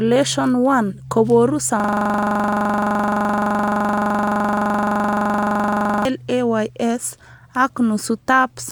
Simulation 1 koboru LAYS ak nusutab